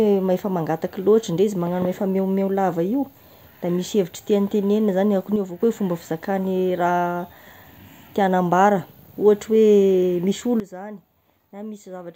hoe le efa mangataky loatry ndre izy magnano efa meo meo lava io, da misy hevitry tiany tegnenina zagny akogne avao koa fomba fizakany ny raha tiany ambara, ohatry oe misy olo zany, na misy zavatry